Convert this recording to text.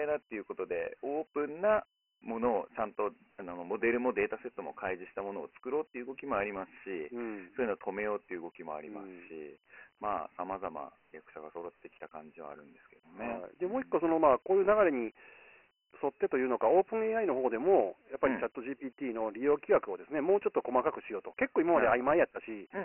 だっていうことで、オープンなものをちゃんとあのモデルもデータセットも開示したものを作ろうっていう動きもありますし、うん、そういうのを止めようっていう動きもありますし、うん、まあさまざま役者が揃ってきた感じはあるんですけどね。はい、でもう一個その、まあこういう流れに沿ってというのか、オープン AI の方でも、やっぱりチャット GPT の利用規約をですね、もうちょっと細かくしようと、結構今まで曖昧やったし、